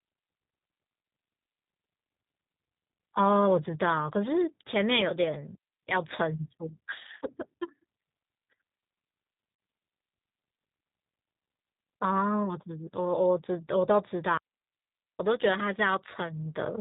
哦，我知道，可是前面有点要撑住哦，我知我我知我都知道，我都觉得它是要撑的。